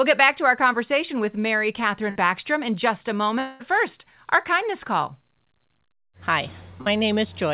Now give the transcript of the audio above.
get back to our conversation with Mary Katherine Backstrom in just a moment, but first, our kindness call. Hi, my name is